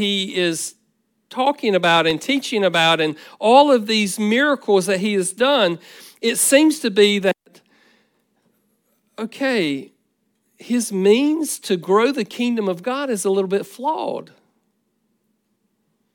he is talking about and teaching about and all of these miracles that he has done, it seems to be that, okay, his means to grow the kingdom of God is a little bit flawed.